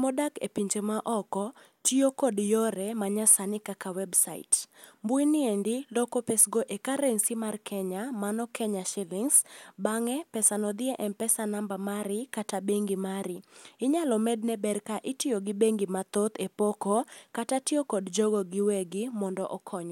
ma odak epinje maoko tiyo kod yore manyasani kaka website, mbui niendi loko pesgo e currency mar Kenya, mano Kenya siling' bang'e pesano dhi e m-pesa namba mari kata bengi mari. Inyalo medne ber ka itiyo gi bengi mathoth e poko kata tiyo kod jogo giwegi mondo okonywa.